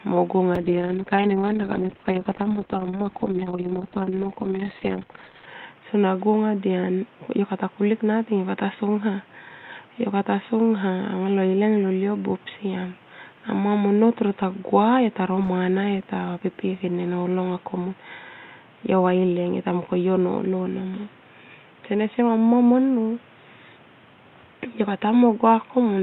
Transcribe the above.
mo go nga dian, kain neva anna kamepka, yokata mui mo to amma komia o yomo to a annou komia, siam sona go nga dian yokata kulik nating yokata so ngha anga lo ileng lol yo buop siam. Amma mo nnou toro gua yota ro mana yo pipi nolo anga komun yo vaileng yota mungkone yo nolo nama. Sene siam amma mo nnou yokata mui mo gua komun